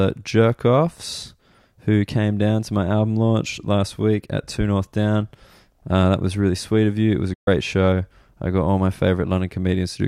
of jerk offs who came down to my album launch last week at Two North Down. Uh, that was really sweet of you. It was a great show. I got all my favorite London comedians to do